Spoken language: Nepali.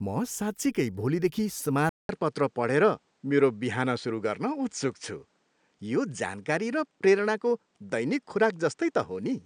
म साँच्चिकै भोलिदेखि समाचारपत्र पढेर मेरो बिहान सुरु गर्न उत्सुक छु। यो जानकारी र प्रेरणाको दैनिक खुराक जस्तै त हो नि।